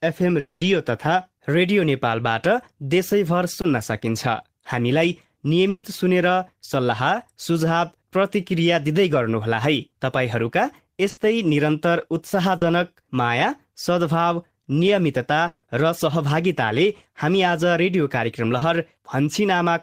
FM radio तथा radio नेपालबाट देशैभर सुन्न सकिन्छ हामीलाई नियमित सुनेर सल्लाह सुझाव प्रतिक्रिया दिँदै गर्नुहोला है तपाईँहरूका यस्तै निरन्तर उत्साहजनक माया सद्भाव नियमितता र सहभागिताले हामी आज रेडियो कार्यक्रम लहर भन्सीनामाको